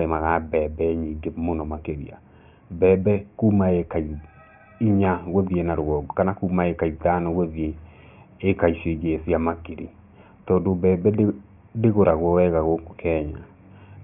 marĩmaga mbembe nyingĩ mũno makĩria. Mbembe, kuma ĩka inya, gũthiĩ na rũgongo. Kana kuuma ĩka ithano gũthiĩ ĩĩka icio ingĩ cia makiri. Tondũ mbembe ndĩ, ndĩgũragwo wega gũkũ Kenya.